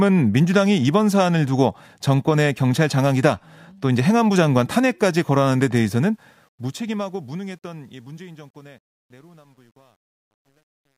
민주당이 이번 사안을 두고 정권의 경찰 장악이다. 또 이제 행안부 장관 탄핵까지 거론하는 데 대해서는 무책임하고 무능했던 이 문재인 정권의 내로남불과 또 갈라치기의